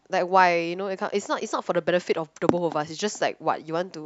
like why you know it's not it's not for the benefit for both of us just like what you want